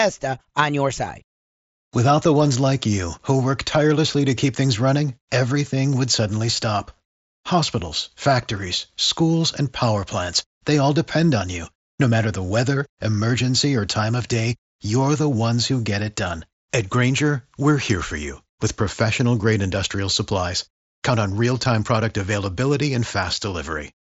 Testa on your side? Without the ones like you, who work tirelessly to keep things running, everything would suddenly stop. Hospitals, factories, schools, and power plants, they all depend on you. No matter the weather, emergency, or time of day, you're the ones who get it done. At Grainger, we're here for you with professional grade industrial supplies. Count on real time product availability and fast delivery.